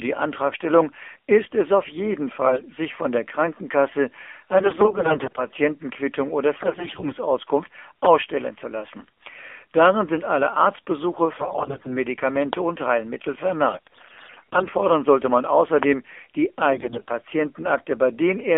die Antragstellung ist es auf jeden Fall, sich von der Krankenkasse eine sogenannte Patientenquittung oder Versicherungsauskunft ausstellen zu lassen. Darin sind alle Arztbesuche, verordneten Medikamente und Heilmittel vermerkt. Anfordern sollte man außerdem die eigene Patientenakte bei den